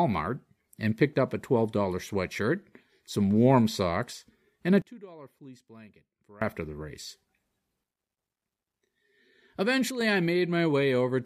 Walmart and picked up a $12 sweatshirt, some warm socks, and a $2 fleece blanket for after the race. Eventually, I made my way over